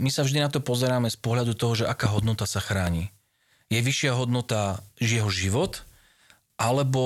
my sa vždy na to pozeráme z pohľadu toho, že aká hodnota sa chráni. Je vyššia hodnota jeho život, alebo